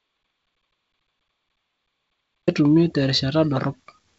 ketumi terishata dorop.